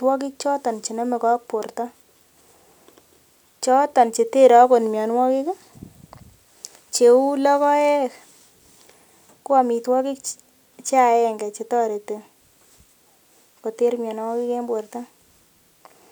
amitwogik choton chenomegee ak borto choton chetere akot mionwogik ih cheu logoek ko amitwogik che aenge chetoreti koter mionwogik en borto